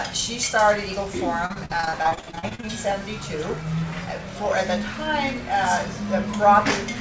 she started Eagle Forum uh, back in 1972 for at the time uh, that brought